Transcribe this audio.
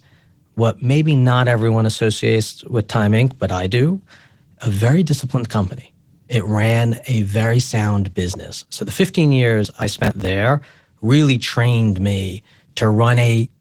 what maybe not everyone associates with Time Inc., but I do, a very disciplined company. It ran a very sound business. So the 15 years I spent there really trained me to run a